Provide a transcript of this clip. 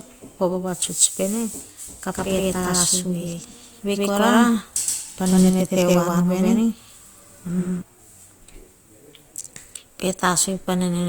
ko vavatsuts pene, ka pe tasu ei. Vei kora, pa nene tete voa nuveni, kape te tasu penene